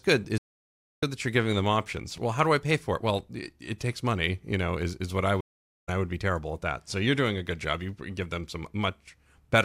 good. It's good that you're giving them options. Well, how do I pay for it? Well, it, it, takes money. You know, is is what I would I would be terrible at that. So you're doing a good job. You give them some much